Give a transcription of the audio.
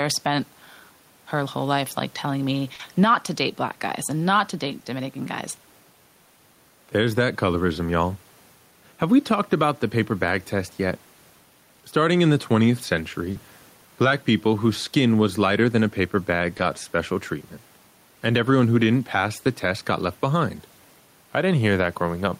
spent her whole life like telling me not to date black guys and not to date Dominican guys. There's that colorism, y'all. Have we talked about the paper bag test yet? Starting in the 20th century, black people whose skin was lighter than a paper bag got special treatment and everyone who didn't pass the test got left behind. I didn't hear that growing up,